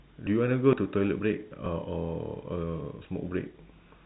do you wanna go to toilet break uh or a smoke break